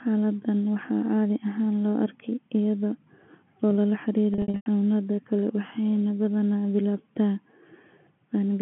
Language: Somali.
Xaaladdan waxaa caadi ahaan lagu arkaa iyada oo lala xiriiriyo xanuunnada kale waxayna badanaa bilaabataa